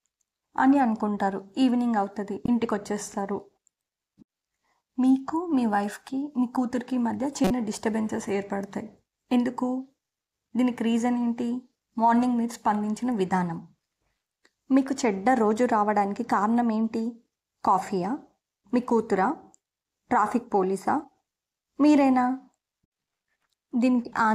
అని అనుకుంటారు ఈవినింగ్ అవుతుంది ఇంటికి వచ్చేస్తారు మీకు మీ వైఫ్కి మీ కూతురికి మధ్య చిన్న డిస్టర్బెన్సెస్ ఏర్పడతాయి ఎందుకు దీనికి రీజన్ ఏంటి మార్నింగ్ మీరు స్పందించిన విధానం మీకు చెడ్డ రోజు రావడానికి కారణం ఏంటి కాఫీయా మీ కూతురా ట్రాఫిక్ పోలీసా మీరేనా దీనికి